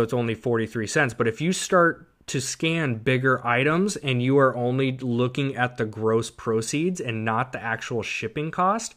it's only 43 cents. But if you start to scan bigger items and you are only looking at the gross proceeds and not the actual shipping cost,